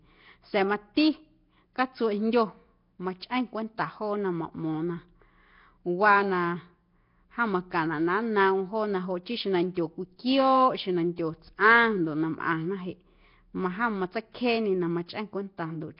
Sa̱a̱ mati catsueꞌjndyo machꞌeⁿ cwenta joona maꞌmo̱o̱ⁿ na waa na jom macaⁿnaꞌ na nnoomꞌm joona joꞌ chii xeⁿ na nndyo cwii quiooꞌ xeⁿ na nndyo tsꞌaⁿ ndoꞌ na mꞌaⁿna jeꞌ majom matseicjeeñe na machꞌeⁿ cwenta ndoꞌ